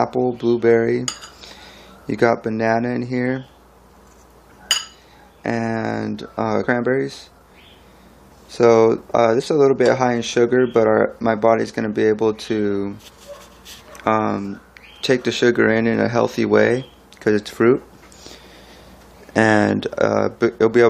apple, blueberry. You got banana in here. And uh, cranberries. So uh, this is a little bit high in sugar, but our, my body's going to be able to um, take the sugar in in a healthy way because it's fruit and uh, you'll be able